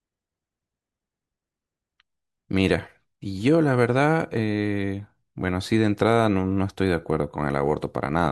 Mira, y yo la verdad, eh, bueno, sí de entrada no, no estoy de acuerdo con el aborto para nada,